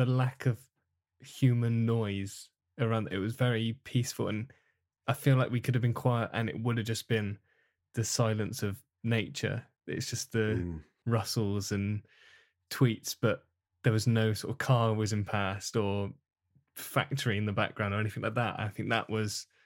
lack of human noise around. It was very peaceful, and I feel like we could have been quiet, and it would have just been the silence of nature. It's just the mm. rustles and tweets, but there was no sort of car whizzing past or factory in the background or anything like that. I think that was